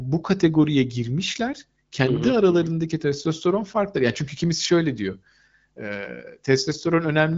bu kategoriye girmişler kendi hı hı. aralarındaki testosteron farkları. Yani çünkü kimisi şöyle diyor. E, testosteron önemliyse